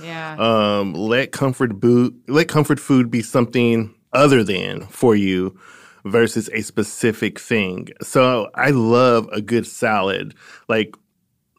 Yeah. Um, let comfort boot. Let comfort food be something other than for you versus a specific thing. So I love a good salad. Like